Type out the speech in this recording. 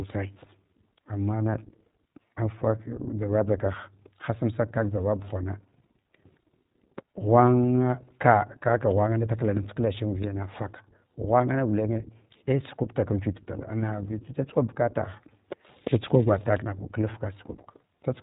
ama na afa, dʒava dʒaka hasansaka dʒava buhana, ghwanga ka, kak ghwanga da klapta klach an viyana faka, ghwangu gulenye a sukuptaka anfit tala, ana vita tsatsukwa bukatagh, tsatsukwa gwaɗ tak nagu klafka sukupka tsatsukwa